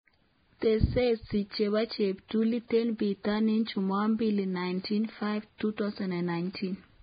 Tesesi chebo cheptulit eng bitonin chumabili 19.05.2019